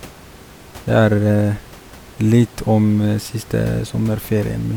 Det er litt om siste sommerferien